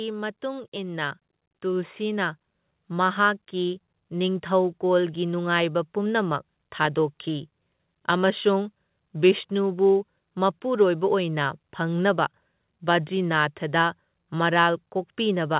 ꯃꯇꯨꯡ ꯏꯟꯅ, ꯇꯨꯜꯁꯤꯅ ꯃꯍꯥꯛꯀꯤ ꯅꯤꯡꯊꯩꯀꯣꯜꯒꯤ ꯅꯨꯡꯉꯥꯏꯕ ꯄꯨꯝꯅꯃꯛ ꯊꯥꯗꯣꯛꯈꯤ ꯑꯃꯁꯨꯡ ꯕꯤꯁꯅꯨꯕꯨ ꯃꯄꯨꯔꯣꯏꯕ ꯑꯣꯏꯅ ꯐꯪꯅꯕ ꯕꯗ꯭ꯔꯤꯅꯥꯊꯗ ꯃꯔꯥꯜ ꯀꯣꯛꯄꯤꯅꯕ